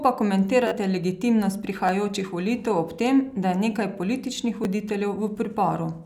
pa komentirate legitimnost prihajajočih volitev ob tem, da je nekaj političnih voditeljev v priporu?